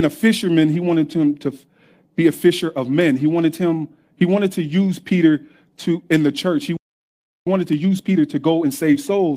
a fisherman, he wanted him to be a fisher of men. He wanted him, he wanted to use Peter to, in the church, he wanted to use Peter to go and save souls.